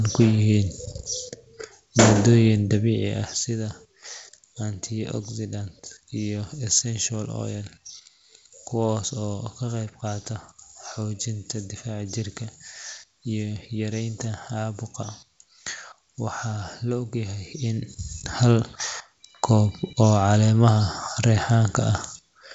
ku yihiin maaddooyin dabiici ah sida antioxidants iyo essential oils kuwaas oo ka qayb qaata xoojinta difaaca jirka iyo yareynta caabuqa. Waxaa la og yahay in hal koob oo caleemaha reexan ah.